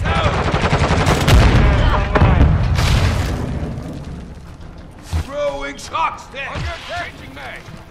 Shots there! Changing mag!